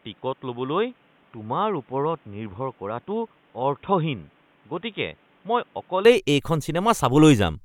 Ticket ল'বলৈ তোমাৰ ওপৰত নিৰ্ভৰ কৰাটো অৰ্থহীন, গতিকে মই অকলেই এইখন চিনেমা চাবলৈ যাম।